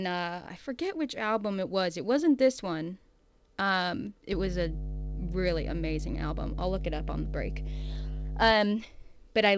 uh i forget which album it was it wasn't this one um it was a really amazing album i'll look it up on the break um but I